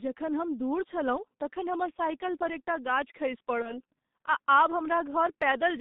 जखन हम दूर छलहुँ तखन हमर साइकिल पर एकटा गाछ खसि पड़ल आ आब हमरा घर पैदल